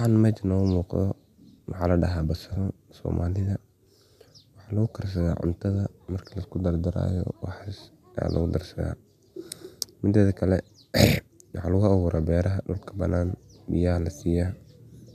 Waxan mesha noga muqdo waxa ladaha basal, somalidha, waxa lugu karsadha cuntadha marki lasku dardarayo waxas aya lugu darsadha midedha kale maxa lugu abura beeraha dulka banan biya lasiya.